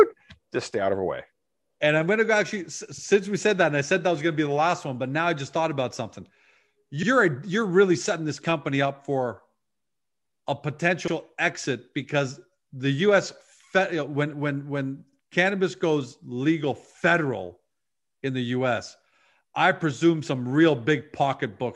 Just stay out of our way. And I'm going to go actually, since we said that, and I said that was going to be the last one, but now I just thought about something. You're a, you're really setting this company up for a potential exit because the U.S when when when cannabis goes legal federal in the U.S., I presume some real big pocketbooks